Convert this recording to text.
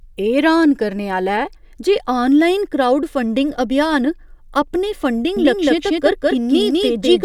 एह् र्हान करने आह्‌ला ऐ जे आनलाइन क्राउडफंडिंग अभियान अपने फंडिग लक्षें तक्कर किन्नी तेजी